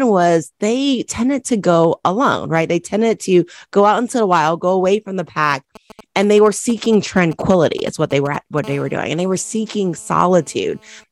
was they tended to go alone, right? They tended to go out into the wild, go away from the pack, and they were seeking tranquility is what they were what they were doing. And they were seeking solitude